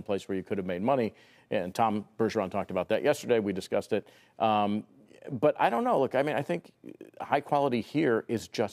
place where you could have made money. And Tom Bergeron talked about that yesterday. We discussed it. Um, but I don't know. Look, I mean, I think high quality here is just